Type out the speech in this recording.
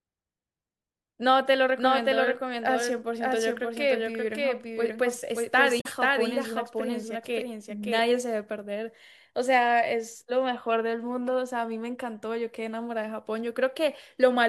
No, te lo recomiendo al 100%. Yo creo que vivir en Japón, pues pues, estar, ir Japón es una experiencia que nadie se debe perder. O sea, es lo mejor del mundo. O sea, a mí me encantó, yo quedé enamorada de Japón. Yo creo que lo malo